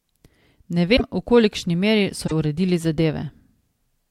Ne vem, v kolikšni meri so uredili zadeve.